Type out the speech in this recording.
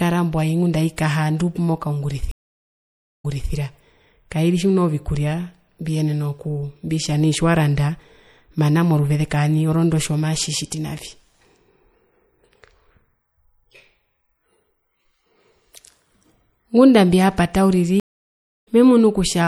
ngapumokaungurisira kairi tjimuno vikurya mbiyenena okuuu mbitjanai tjiwaranda mana moruveze kaani orondu otjo matjitjiti navi. Ngunda ambihiyapata uriri memunu kutja